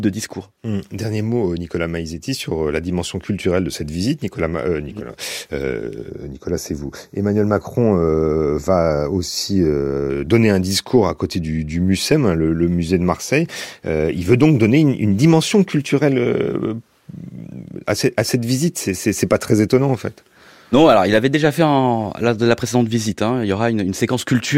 de discours. Hum, dernier mot, Nicolas Maizetti, sur la dimension culturelle de cette visite. Nicolas, Nicolas, c'est vous. Emmanuel Macron va aussi donner un discours à côté du, MUSEM, hein, le, musée de Marseille. il veut donc donner une, dimension culturelle à, cette, à cette visite. C'est pas très étonnant, en fait. Non, alors il avait déjà fait en, lors de la précédente visite. Hein, il y aura une, une séquence culture